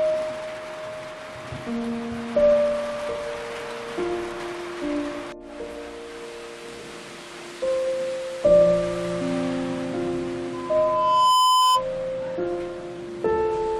Hum.